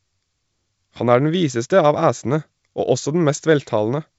Han er den viseste av æsene og også den mest veltalende.